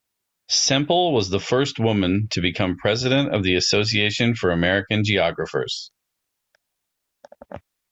Semple was the first woman to become president of the Association for American Geographers.